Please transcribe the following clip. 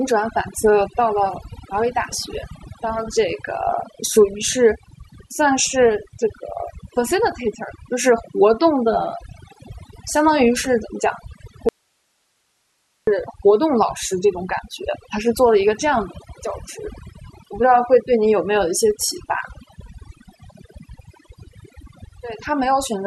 转反侧到了华为大学。当这个属于是算是这个 facilitator，就是活动的，相当于是怎么讲，活是活动老师这种感觉，他是做了一个这样的教职，我不知道会对你有没有一些启发。对，他没有选